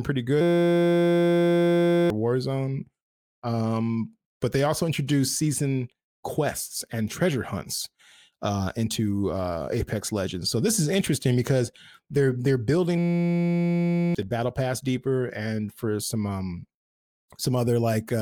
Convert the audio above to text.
pretty good. Warzone. Um, but they also introduced season quests and treasure hunts uh, into uh, Apex Legends. So this is interesting because they're they're building the battle pass deeper and for some um, some other like